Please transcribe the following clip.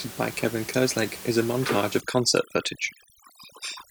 by Kevin Kerslake, is a montage of concert footage.